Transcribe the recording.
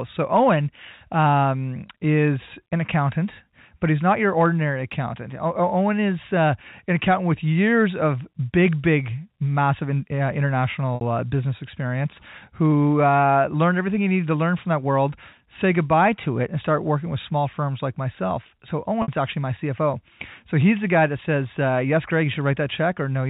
So Owen um, is an accountant but he's not your ordinary accountant. O- Owen is uh, an accountant with years of big, big, massive in, uh, international uh, business experience who uh, learned everything he needed to learn from that world, say goodbye to it, and start working with small firms like myself. So Owen's actually my CFO. So he's the guy that says, uh, yes, Greg, you should write that check, or no, you